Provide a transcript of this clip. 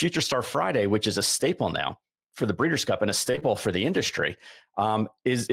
Future Star Friday, which is a staple now, for the Breeders' Cup and a staple for the industry um, is